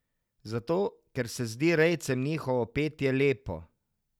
Zato ker se zdi rejcem njihovo petje lepo.